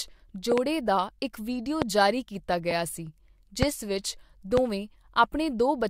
ਜੋੜੇ ਦਾ ਇੱਕ ਵੀਡੀਓ ਜਾਰੀ ਕੀਤਾ ਗਿਆ ਸੀ, ਜਿਸ ਵਿੱਚ ਦੋਵੇਂ ਆਪਣੇ ਦੋ